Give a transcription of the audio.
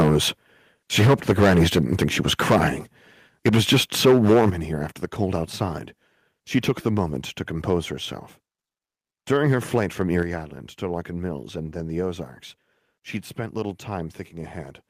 nose. She hoped the grannies didn't think she was crying. It was just so warm in here after the cold outside. She took the moment to compose herself. During her flight from Erie Island to Larkin Mills and then the Ozarks, she'd spent little time thinking ahead,